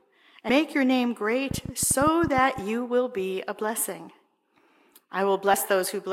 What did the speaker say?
and make your name great so that you will be a blessing. I will bless those who